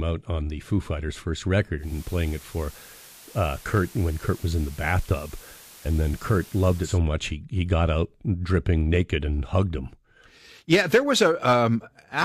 out on the Foo Fighters' first record and playing it for uh, Kurt when Kurt was in the bathtub. And then Kurt loved it so much he, he got out dripping naked and hugged him. Yeah, there was a um,